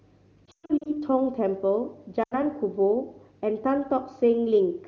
Kiew Lee Tong Temple Jalan Kubor and Tan Tock Seng Link